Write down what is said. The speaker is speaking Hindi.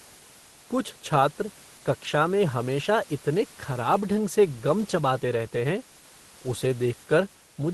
कुछ छात्र कक्षा में हमेशा इतने खराब ढंग से गम चबाते रहते हैं, उसे देख कर मुझे